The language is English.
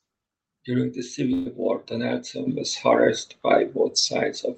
During the Civil War, Donelson was harassed by both sides of